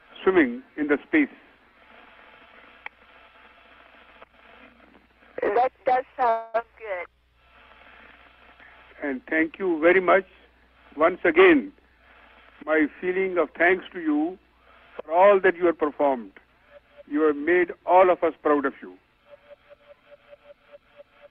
swimming in the space. That does sound good. And thank you very much once again my feeling of thanks to you for all that you have performed. You have made all of us proud of you.